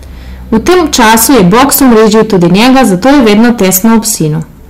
V tem času je boks omrežil tudi njega, zato je vedno tesno ob sinu.